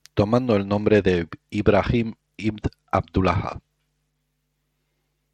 tomando el nombre de "Ibrahim ibn Abdullah".